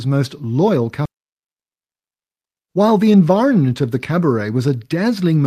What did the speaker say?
most loyal customers. While the environment of the cabaret was a dazzling